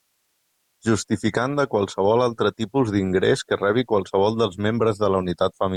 Justificant de qualsevol altre tipus d'ingrés que rebi qualsevol dels membres de la unitat